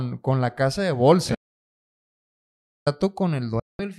con la casa de bolsa. contrato con el dueño del